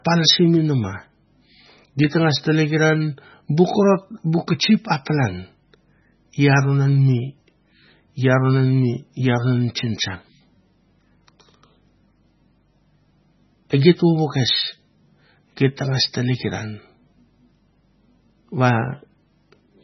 pan simi nama, gi ta nags tlekeran bu korot bu kitsip a palan i aron an mi, i aron an mi i aron an mi tsentsang. Ke git vovo kes git tangas tlekeran va